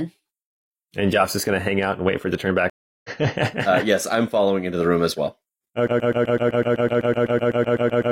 And Josh just going to hang out and wait for it to turn back uh, yes, I'm following into the room as well. Okay,